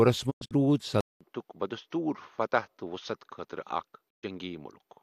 دورس منٛز روٗد سلطنتُک بدستوُر فتح تہٕ وٗصعت خٲطرٕ اَکھ جٔنٛگی ملك ۔